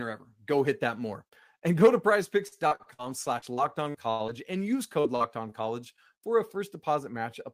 ever. Go hit that more. And go to prizepicks.com slash locked on college and use code locked on college for a first deposit match up